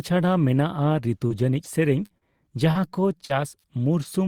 ᱪᱷᱟᱰᱟ ᱢᱮᱱᱟᱜᱼᱟ ᱨᱤᱛᱩ ᱡᱟᱹᱱᱤᱡ ᱥᱮᱨᱮᱧ ᱡᱟᱦᱟᱸ ᱠᱚ ᱪᱟᱥ ᱢᱩᱨᱥᱩᱢ